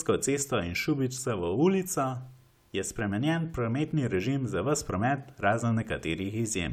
cesto in Šubičevo ulico je spremenjen prometni režim za ves promet, razen nekaterih izjem.